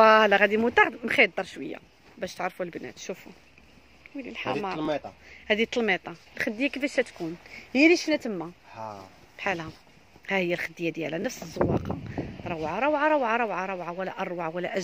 فوالا غادي موطار مخضر شويه باش تعرفوا البنات شوفوا ويلي الحمار هذه الطلميطه هذه الطلميطه الخديه كيفاش تكون هي اللي شفنا تما بحالها ها هي الخديه ديالها نفس الزواقه روعة روعة روعة روعة روعة ولا أروع ولا